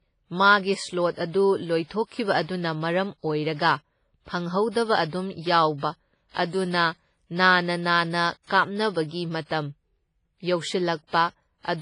ꯃꯥꯒꯤ ꯁ꯭ꯂꯣꯠ ꯑꯗꯨ ꯂꯣꯏꯊꯣꯛꯈꯤꯕ ꯑꯗꯨꯅ ꯃꯔꯝ ꯑꯣꯔꯔꯒ ꯐꯪꯍꯧꯗꯕ ꯑꯗꯨꯝ ꯌꯥꯎꯕ, ꯑꯗꯨꯅ ꯅꯥꯅ ꯅꯥꯅ ꯀꯥꯞꯅꯕꯒꯤ ꯃꯇꯝ ꯌꯧꯁꯤꯜꯂꯛꯄ,